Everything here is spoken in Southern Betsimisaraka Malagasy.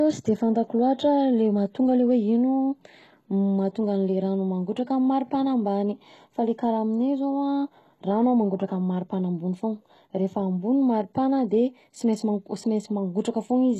zao sy de fantako loatra le mahatonga le hoe: ino mahatonga le rano mangotraka amin'ny maripana ambany, fa le karaha aminay zao an rano an mangotraka amin'ny maripana ambony fogna. Rehefa ambony ny maripana de sy maintsy mangotraka fogna izy